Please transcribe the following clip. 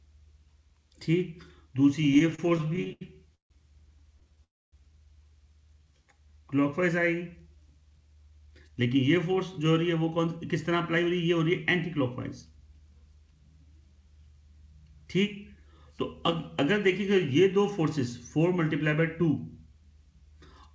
ठीक दूसरी ये फोर्स भी क्लॉकवाइज आई लेकिन ये फोर्स जो हो रही है वो कौन किस तरह अप्लाई हो रही है ये हो रही है एंटी क्लॉकवाइज ठीक तो अग, अगर देखिएगा ये दो forces four multiply by to